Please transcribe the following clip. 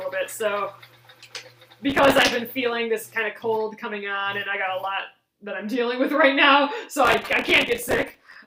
little bit. So because I've been feeling this kind of cold coming on, and I got a lot that I'm dealing with right now, so I, I can't get sick.